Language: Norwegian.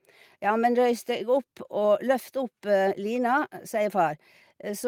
Ja, men reis deg opp og løft opp lina, sier far, Så